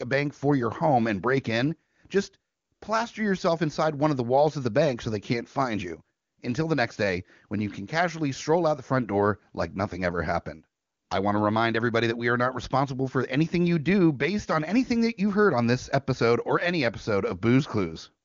a bank for your home, and break in, just plaster yourself inside one of the walls of the bank so they can't find you until the next day when you can casually stroll out the front door like nothing ever happened. I want to remind everybody that we are not responsible for anything you do based on anything that you've heard on this episode or any episode of Booze Clues.